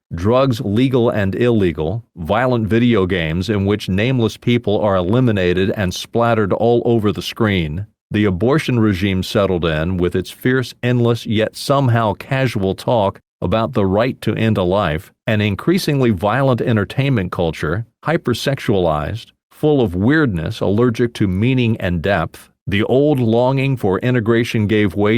drugs legal and illegal, violent video games in which nameless people are eliminated and splattered all over the screen, the abortion regime settled in with its fierce, endless, yet somehow casual talk about the right to end a life, an increasingly violent entertainment culture, hypersexualized, full of weirdness, allergic to meaning and depth. The old longing for integration gave way